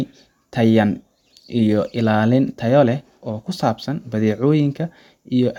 tayayn, iyo ilaalin tayo leh oo ku saabsan badeecooyinka iyo